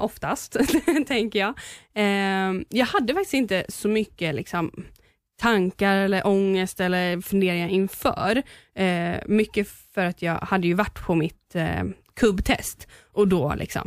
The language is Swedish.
oftast, tänker jag. Eh, jag hade faktiskt inte så mycket liksom, tankar eller ångest eller funderingar inför. Eh, mycket för att jag hade ju varit på mitt eh, kubbtest och då liksom